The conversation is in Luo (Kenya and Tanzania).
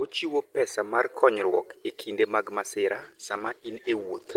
Ochiwo pesa mar konyruok e kinde mag masira sama in e wuoth.